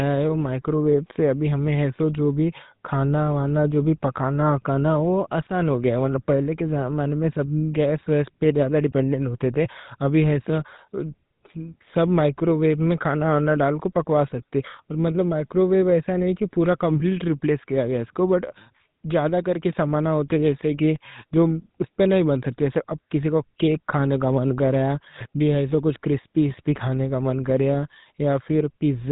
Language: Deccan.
آیا ہے، مائیکروویو سے ابھی ہمنا ایسے جو بھی کھانا آونا، جو بھی پکانا آکانا، وہ آسان ہو گیا ہے۔ پہلے کے زمانے میں سب گیس پہ زیادہ ڈیپنڈنٹ رہتے، ابھی ایسے سب مائیکروویو میں کھانا آونا ڈال کے پکوا سکتے۔ مائیکروویو ایسا نئیں کہ پورا کمپلیٹ ریپلیس کیا گیا۔ جیسے کہ جو اس پہ نئیں بن سکتے، اب کسی کو کیک کھانے کا من کرے، یا پھر کرسپس بھی کھانے کا من کرے، یا پھر پیزا